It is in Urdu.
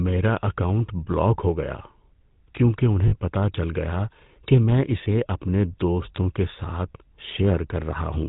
میرا اکاؤنٹ بلاک ہو گیا کیونکہ انہیں پتہ چل گیا کہ میں اسے اپنے دوستوں کے ساتھ شیئر کر رہا ہوں۔